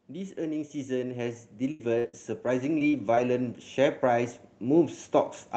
this earnings season has delivered surprisingly violent share price moves stocks